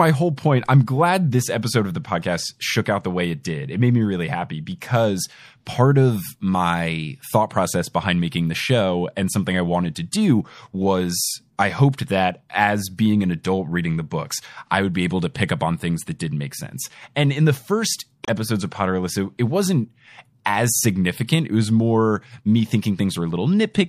my whole point i'm glad this episode of the podcast shook out the way it did it made me really happy because part of my thought process behind making the show and something i wanted to do was I hoped that as being an adult reading the books, I would be able to pick up on things that didn't make sense. And in the first episodes of Potterless, it, it wasn't as significant. It was more me thinking things were a little nitpicky